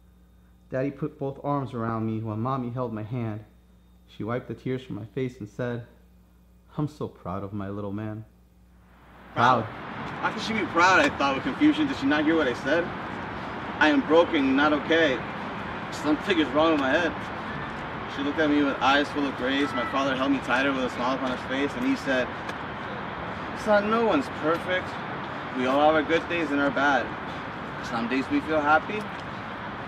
Daddy put both arms around me while Mommy held my hand. She wiped the tears from my face and said, I'm so proud of my little man. Proud? How could she be proud? I thought with confusion. Did she not hear what I said? I am broken, not okay something figure's wrong with my head. She looked at me with eyes full of grace. My father held me tighter with a smile upon his face, and he said, Son, no one's perfect. We all have our good days and our bad. Some days we feel happy,